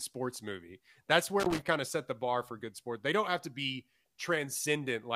sports movie. That's where we've kind of set the bar for good sport. They don't have to be transcendent like